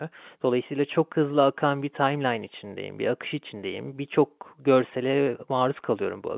Dolayısıyla çok hızlı akan bir timeline içindeyim, bir akış içindeyim. Birçok görsele maruz kalıyorum bu